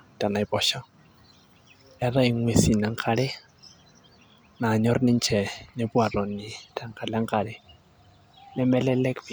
tenaiposha eetae ing'uesin enkare nanyorr ninche nepuo atoni tenkalo enkare nemelelek